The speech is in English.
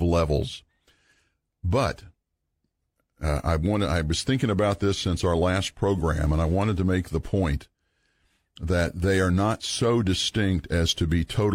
levels. But uh, I wanted, I was thinking about this since our last program, and I wanted to make the point that they are not so distinct as to be totally